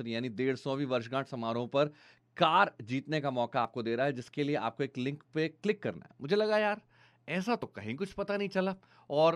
यानी डेढ़ सौवीं वर्षगांठ समारोह पर कार जीतने का मौका आपको दे रहा है जिसके लिए आपको एक लिंक पे क्लिक करना है मुझे लगा यार ऐसा तो कहीं कुछ पता नहीं चला और